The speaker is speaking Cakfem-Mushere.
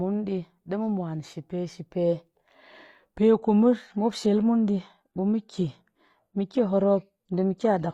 mun ɗi ɗi mɨ mwan shipe shipe pe ku mop shel mun ɓi mɨ ki. Mɨ horop, di mu kya ɗak